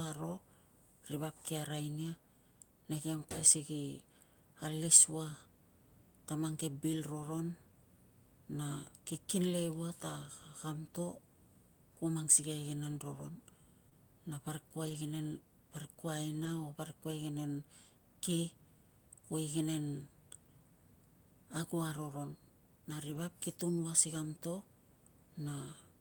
aro ri vap ki arai nia na ki angkuai si ki alis ua ta mang keve bil roron na ki kinlei ua ta kam to kuo mang sikei a igenen roron. Na parik kua igenen o parik kua aina o parik kua igenen ki, kua igenen agao a roron na ri vap ki tuun a si kam to na